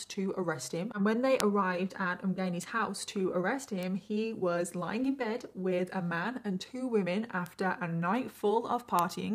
to arrest him. And when they arrived at Mngeni's house to arrest him, he was lying in bed with a man and two women after a night full of partying.